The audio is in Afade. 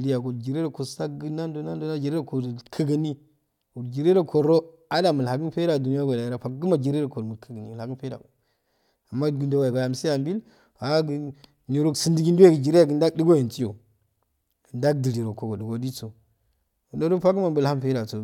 diniyagol jizeroko sakgu nanju nando jire ronko jo ilkukun jirerokodo adam ilhekun faida dumiya ngo lahura fakguma jize ronko milkukuni ilhakun faidda kol amma gu ndawangiya mbil aha gu niro usundu gn nduwe jiregi ndaudngo ensu ooh ndajiroko ko jo go ndo do fagu bulhun faidda go